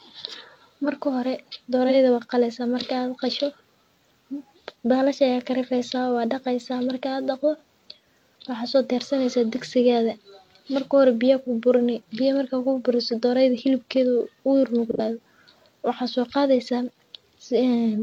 Marka hore doreyda waqaleysaah, marka qasho balasha ayaa karifeysaah wadaqeysaah , marka ad daqdo, waxaa sodiyarsaneysaah digsigada marka hore biyaa aa kuburini , biya marka kuburiso, doreyda hilibkeda uu yar nuglado waxaa soqadeysaah